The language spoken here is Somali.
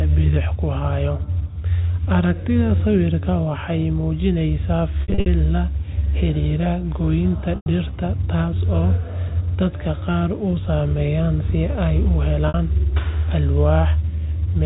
bidixda ku hayo. Aragtida sawirkan waxay muujinaysaa ficil la xiriira goynta dhirta taasoo dadka qaar u sameeyaan si ay u helaan alwaax,